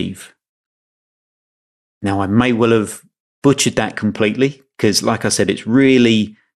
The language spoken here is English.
achieve. Now, I may well have butchered that completely because, like I said, it's really